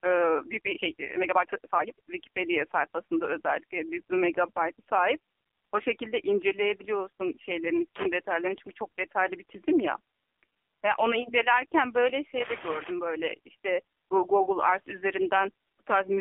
E, büyük bir şey e, megabaytı sahip. Wikipedia sayfasında özellikle büyük bir megabaytı sahip. O şekilde inceleyebiliyorsun şeylerin tüm detaylarını. Çünkü çok detaylı bir çizim ya. Ya onu incelerken böyle şey de gördüm böyle işte bu Google Earth üzerinden bu tarz